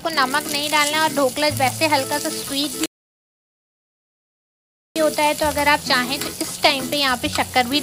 नमक नहीं डालना और ढोकला वैसे हल्का सा स्वीट भी होता है तो अगर आप चाहें तो इस टाइम पे यहाँ पे शक्कर भी